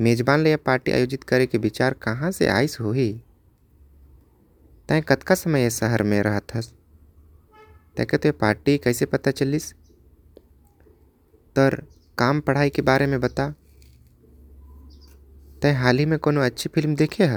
मेजबान ला। ऐ पार्टी आयोजन करे के विचार कहा ले आइस हो ही तोके। ऐ पार्टी के कहा से पता चलिस ते। कौन गाँव के हस तोके फ़िल्म